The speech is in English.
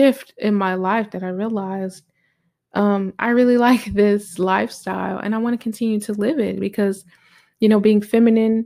shift in my life that I realized um, I really like this lifestyle and I want to continue to live it because, you know, being feminine,